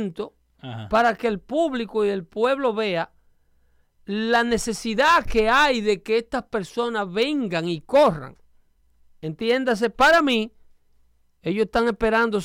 para que el público y el pueblo vea la necesidad que hay de que estas personas vengan y corran. Entiéndase, para mí, ellos están esperando